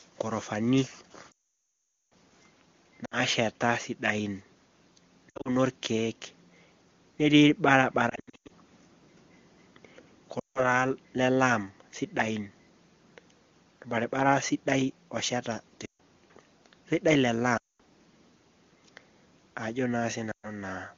gorofani naasheta sidain. neuno irkeeke. netii olbaribarani. kulo taa lel laam sidain. olbaribara sidai osheta .sidai le laam. ajo naa sii naa.